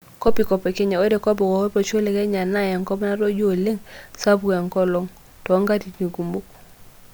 Kopikop e Kenya:Ore kopikop olosho le Kenya naa enkop natoyio oleng' sapuk enkolong' toonkatitin kumok.